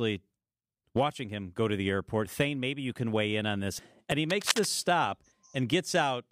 actually watching him go to the airport. Thane, maybe you can weigh in on this. And he makes this stop and gets out,